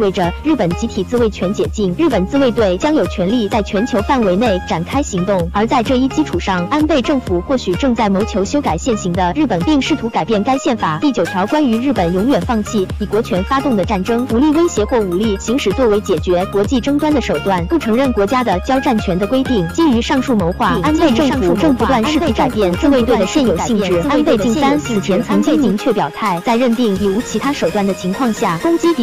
味着日本集体自卫权解禁，日本自卫队将有权利在全球范围内展开行动。而在这一基础上，安倍政府或许正在谋求修改现行的日本，并试图改变该宪法第九条。关于日本永远放弃以国权发动的战争、武力威胁或武力行使作为解决国际争端的手段、不承认国家的交战权的规定。基于上述谋划，安倍政府正不断试图改变自卫队的现有性质。安倍晋三此前曾经明确表态，在认定已无其他手段的情况下，攻击敌